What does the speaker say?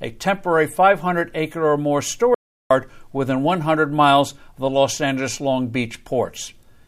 a temporary 500 acre or more storage yard within 100 miles of the Los Angeles Long Beach ports.